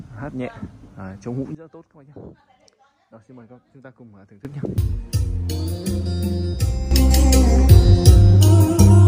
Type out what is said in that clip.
hát nhẹ à, chống hũm rất là tốt các bạn nhé rồi xin mời các chúng ta cùng à, thưởng thức nhé